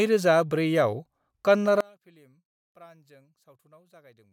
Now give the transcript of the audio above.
2004 आव कन्नड़ा फिल्म प्राणजों सावथुनाव जागायदोंमोन।